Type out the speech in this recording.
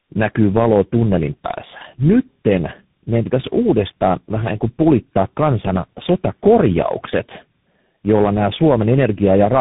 näkyy valo tunnelin päässä. Nytten meidän pitäisi uudestaan vähän niin kuin pulittaa kansana sotakorjaukset, jolla nämä Suomen energia- ja